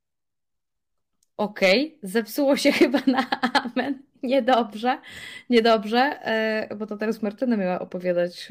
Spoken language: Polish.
Okej, okay. zepsuło się chyba na amen. Niedobrze, niedobrze, y, bo to teraz Martyna miała opowiadać